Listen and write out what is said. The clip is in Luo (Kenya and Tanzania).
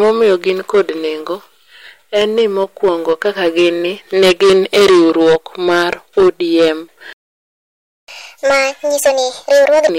gimomiyo gin kod nengo en ni mokwongo kaka ginni ne gin e riwruok mar ODM manyiso ni riwruogni